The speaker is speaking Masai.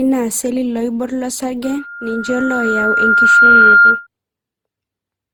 naa seli loibor losarge niche oyau enkishiunoto.